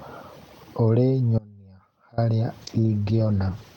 Olĩ harĩa ingĩona